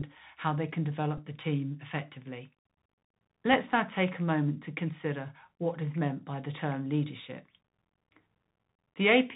how they can develop the team effectively. Let's now take a moment to consider what is meant by the term leadership. The